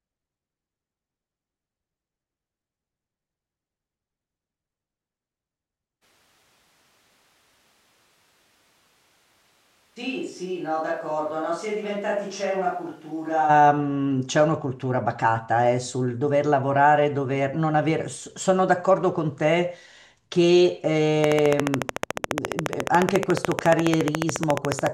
Sì, sì, no, d'accordo. No, si è diventati, c'è una cultura, mh, c'è una cultura bacata, eh, sul dover lavorare, dover non avere. s- Sono d'accordo con te che ehm, eh, anche questo carrierismo, questa